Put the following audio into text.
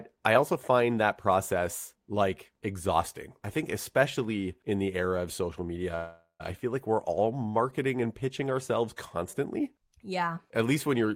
I also find that process like exhausting. I think especially in the era of social media, I feel like we're all marketing and pitching ourselves constantly. Yeah. At least when you're